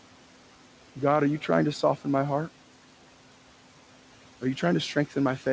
God, are you trying to soften my heart? Are you trying to strengthen my